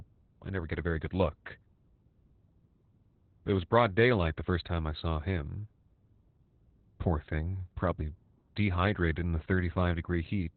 I never get a very good look. But it was broad daylight the first time I saw him. Poor thing, probably dehydrated in the 35 degree heat,